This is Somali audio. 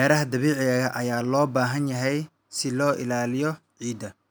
Beeraha dabiiciga ah ayaa loo baahan yahay si loo ilaaliyo ciidda.